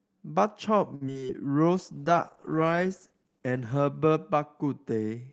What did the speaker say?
Bak Chor Mee roasted Duck Rice and Herbal Bak Ku Teh